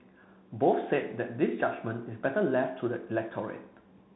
both said that this judgement is better left to the electorate